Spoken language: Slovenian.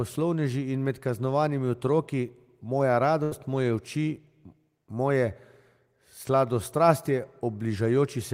poslovneži in med kaznovanimi otroki, moja radost, moje oči, moje sladostrastje ob bližajoči